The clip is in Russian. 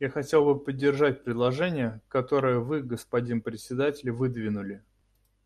Я хотел бы поддержать предложение, которое Вы, господин Председатель, выдвинули.